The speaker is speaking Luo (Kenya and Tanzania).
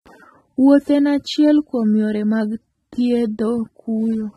Wuoth en achiel kuom yore mag thiedho kuyo.